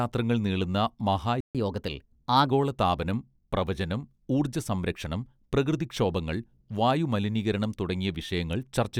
ദിനരാത്രങ്ങൾ നീളുന്ന മഹായോഗത്തിൽ ആഗോള താപനം പ്രവചനം ഊർജ്ജ സംരക്ഷണം പ്രകൃതിക്ഷോഭങ്ങൾ വായുമലിനീകരണം തുടങ്ങിയ വിഷയങ്ങൾ